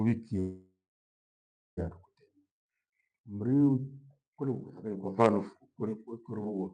unikia ndukutenyi. Mri khole kukuthavei kwa sarufi kole- kole huwa